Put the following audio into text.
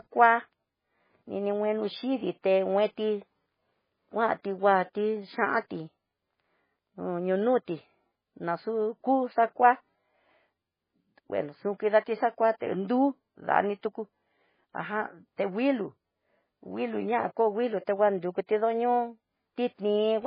xakua in ngueno xhidité ngueti nguenti nguati xa'anti hó ñonuti na tú ku xakua ngueno xu kidati xakuati nru dani tuku ajan té nguilo, nguilo ña kó nguilo te nguen dukuti ndoño tidni